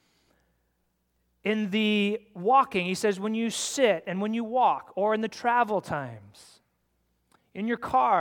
in the walking, he says, when you sit and when you walk, or in the travel times, in your